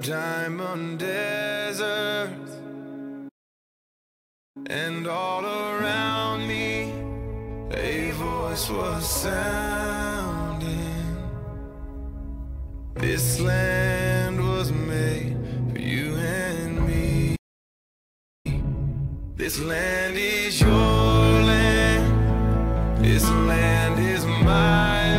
diamond deserts. And all around me, a voice was sounding. This land. This land is your land. This land is my